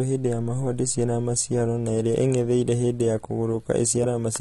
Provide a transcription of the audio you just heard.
hĩndĩ ya mahũa ndĩciaraga maciaro na ĩrĩa ĩng'etheire hĩndĩ ya kũgũrũka ĩciaraga maciaro